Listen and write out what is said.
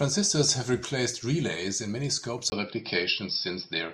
Transistors have replaced relays in many scopes of application since their